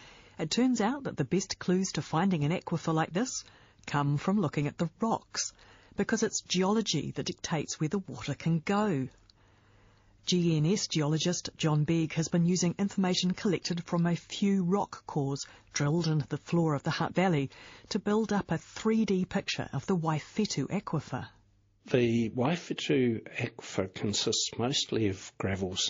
it turns out that the best clues to finding an aquifer like this come from looking at the rocks, because it's geology that dictates where the water can go. GNS geologist John Begg has been using information collected from a few rock cores drilled into the floor of the Hutt Valley to build up a 3D picture of the Waiwhetu aquifer. The Waiwhetu aquifer consists mostly of gravels